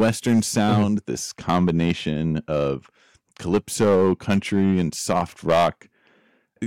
Western mm-hmm. sound, mm-hmm. this combination of calypso, country, and soft rock